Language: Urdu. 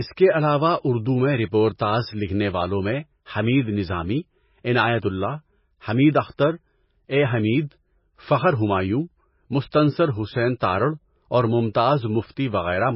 اس کے علاوہ اردو میں رپورتاژ لکھنے والوں میں حمید نظامی، عنایت اللہ، حمید اختر، اے حمید، فخر ہمایون، مستنصر حسین تارڑ اور ممتاز مفتی وغیرہ